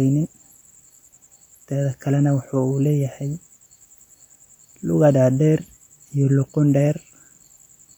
daleynin. Tedhkale, wuxuu leeyahay lugo dhaadheer iyo luqun dheer,